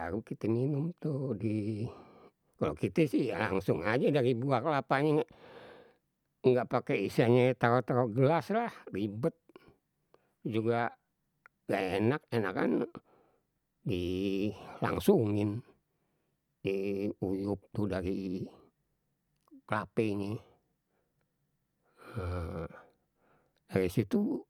baru kite minum tuh, di kalau kite sih langsung aje dari buah kelapanye nggak pakai istilahnye taruh- taruh gelas lah, ribet, juga nggak enak enakan dilangsungin, diuyuk tuh dari kelapenye dari situ